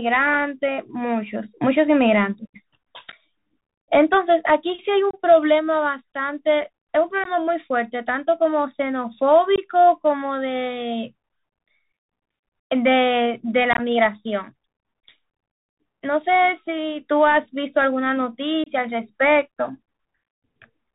migrantes, muchos, muchos inmigrantes. Entonces, aquí sí hay un problema bastante, es un problema muy fuerte, tanto como xenofóbico como de, de, de la migración. No sé si tú has visto alguna noticia al respecto.